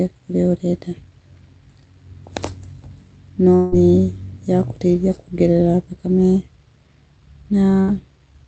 we ũrenda. No nĩ yagũteithia kuongerera thakame na